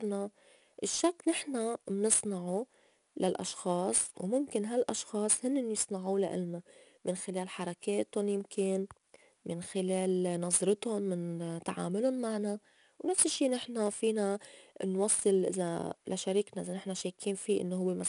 الشّك نحن منصنعو للأشخاص ومُمكن هالأشخاص هنّن يصنعو لا إلنا من خلال حركاتُن يمكن، من خِلال نظرتُن، من تعاملُن معنا، ونفس الشّي نحن فينا نوصّل إذا لا شريكنا إذا نحن شاكّين في إنّو هوّ